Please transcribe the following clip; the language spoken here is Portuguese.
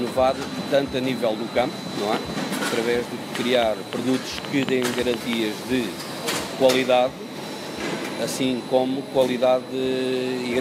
inovado tanto a nível do campo, não é? através de criar produtos que deem garantias de qualidade, assim como qualidade e